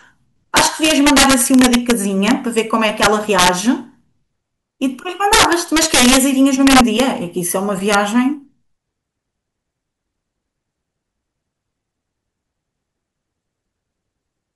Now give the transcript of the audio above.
Acho que devias mandar-lhe assim uma dicasinha para ver como é que ela reage. E depois mandavas-te. Mas que aí e vinhas no mesmo dia? É que isso é uma viagem.